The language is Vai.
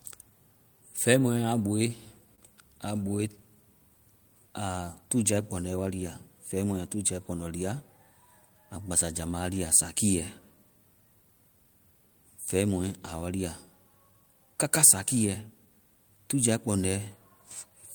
Vɛi mɔɛ aa boe. Aa boe. Aa tu jae kpɔŋdɛ wa lia. Vɛi mɔɛ aa tu jae kpɔŋdɛ lia. Aa gbasajamba lia. Sakiiɛ! Vɛi mɔɛ aa wa lia. Kaka sakiiɛ! Tu jae kpɔŋdɛ.